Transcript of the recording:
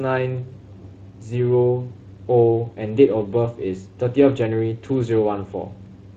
nine zero O and date of birth is thirtieth January two zero one four